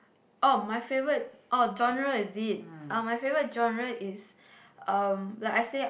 oh my favourite oh genre is it oh my favourite genre is um like I said